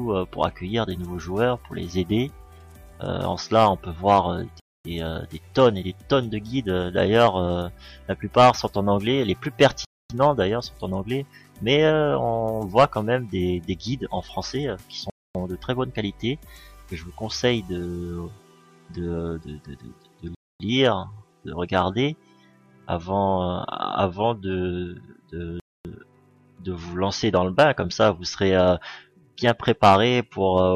pour accueillir des nouveaux joueurs, pour les aider euh, en cela, on peut voir euh, euh, des, tonnes et des tonnes de guides. D'ailleurs, la plupart sont en anglais. Les plus pertinents, d'ailleurs, sont en anglais. Mais on voit quand même des, guides en français qui sont de très bonne qualité, que je vous conseille de, de, lire, de regarder, avant, avant de, de, vous lancer dans le bain. Comme ça, vous serez bien préparé pour euh,